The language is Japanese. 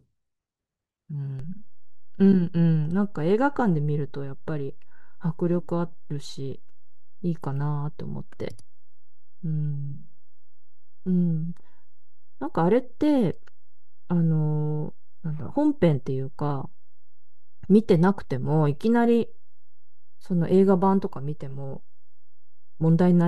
うん、うん、うん、なんか映画館で見るとやっぱり迫力あるし、いいかなと思って。うん、うん。なんかあれって、あのーなんだ、本編っていうか、見てなくても、いきなり、その映画版とか見ても問題な